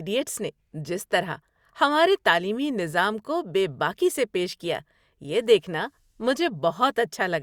Idiots نے جس طرح ہمارے تعلیمی نظام کو بے باکی سے پیش کیا یہ دیکھنا مجھے بہت اچھا لگا۔